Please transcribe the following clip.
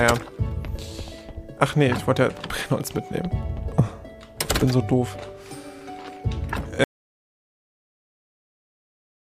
Ach nee, ich wollte ja Brennholz mitnehmen. Ich bin so doof.